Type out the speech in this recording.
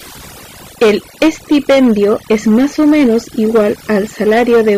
El estipendio es más o menos igual al salario de